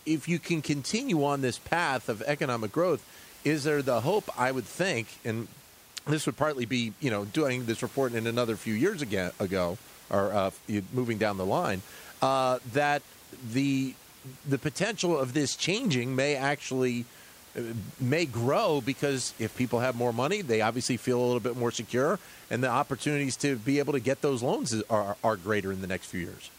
if you can continue on this path of economic growth, is there the hope? I would think, and this would partly be you know doing this report in another few years again, ago or uh, moving down the line uh, that the the potential of this changing may actually uh, may grow because if people have more money, they obviously feel a little bit more secure, and the opportunities to be able to get those loans are, are greater in the next few years.